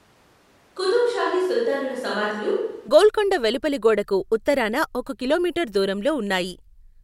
కుతుబ్ షాహీ సుల్తానుల సమాధులు గోల్కొండ వెలుపలి గోడకు ఉత్తరాన ఒక కిలోమీటరు దూరంలో ఉన్నాయి.